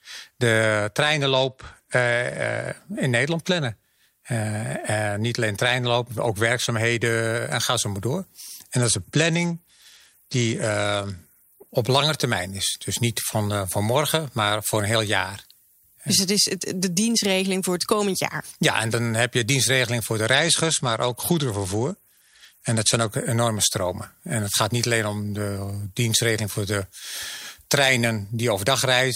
de treinenloop eh, eh, in Nederland plannen. niet alleen treinenloop, maar ook werkzaamheden en ga zo maar door. En dat is een planning die op lange termijn is. Dus niet van, van morgen, maar voor een heel jaar. Dus het is de dienstregeling voor het komend jaar. Ja, en dan heb je dienstregeling voor de reizigers, maar ook goederenvervoer. En dat zijn ook enorme stromen. En het gaat niet alleen om de dienstregeling voor de treinen die overdag reizen,